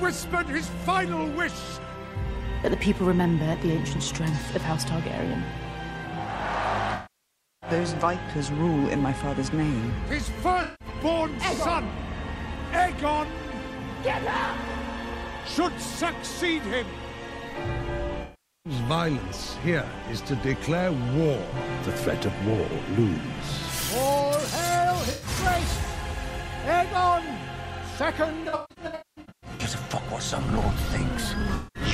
whispered his final wish. That the people remember the ancient strength of House Targaryen. Those vipers rule in my father's name. His firstborn Aegon. son, Aegon, Get up! should succeed him. violence here is to declare war. The threat of war looms. All hail his grace! Aegon, second of his name! Get a fuck what some lord thinks?